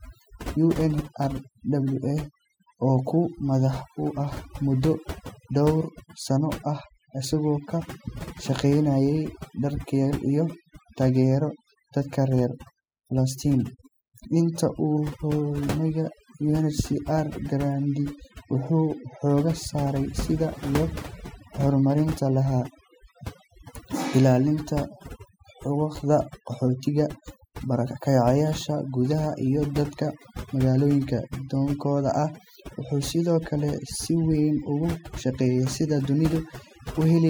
UNRWA oo uu madax u ahaa muddo dhowr sano ah, isagoo ka shaqeynayay daryeelka iyo taageerada dadka reer Falastiin. Inta uu hoggaaminayay UNHCR, Grandi wuxuu xoogga saaray sidii loo horumarin lahaa ilaalinta xuquuqda qaxootiga, barakacayaasha gudaha iyo dadka magangalyo doonka ah. Wuxuu sidoo kale si weyn uga shaqeeyay sidii dunidu u heli